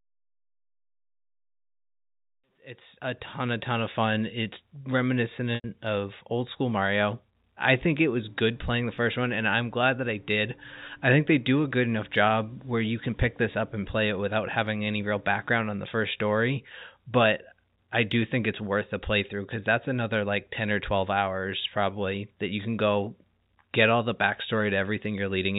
Uh, no, it's just definitely a game. It, it's a ton, a ton of fun. It's reminiscent of old school Mario. I think it was good playing the first one, and I'm glad that I did. I think they do a good enough job where you can pick this up and play it without having any real background on the first story. But I do think it's worth a playthrough because that's another like 10 or 12 hours probably that you can go get all the backstory to everything you're leading